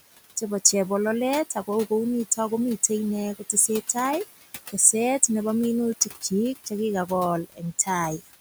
chebo chebololet ine kotesetai keset chebo minutik chi chekikol eng tai.